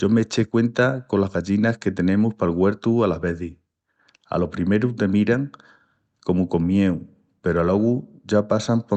Yo m'eché cuenta colas gallinas que tenemus pal güertu alas vezis. Alo primeru te miran comu con mieu peru alogu ya passan